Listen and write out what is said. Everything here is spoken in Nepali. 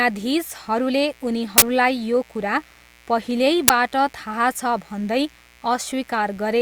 न्यायाधीशहरूले उनीहरूलाई यो कुरा पहिल्यैबाट थाहा छ भन्दै अस्वीकार गरे।